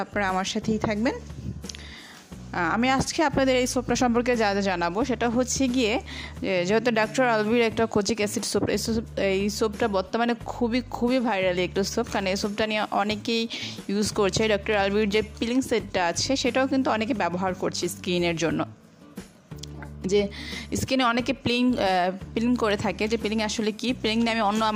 আপনারা আমার সাথেই থাকবেন আমি আজকে আপনাদের এই সোপটা সম্পর্কে যা যা জানাবো সেটা হচ্ছে গিয়ে যেহেতু ডাক্তার আলবির একটা কোচিক অ্যাসিড সোপ এই সোপ এই সোপটা বর্তমানে খুবই খুবই ভাইরালি একটা সোপ কারণ এই সোপটা নিয়ে অনেকেই ইউজ করছে ডক্টর আলবির যে পিলিং সেটটা আছে সেটাও কিন্তু অনেকে ব্যবহার করছে স্কিনের জন্য যে স্কিনে অনেকে প্লিং প্লিং করে থাকে যে প্লিং আসলে কি প্লিং নিয়ে আমি অন্য